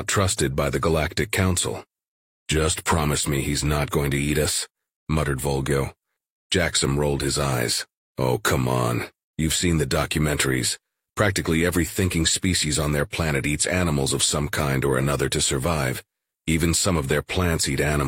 trusted by the Galactic Council. Just promise me he's not going to eat us, muttered Volgo. Jackson rolled his eyes. Oh, come on. You've seen the documentaries. Practically every thinking species on their planet eats animals of some kind or another to survive. Even some of their plants eat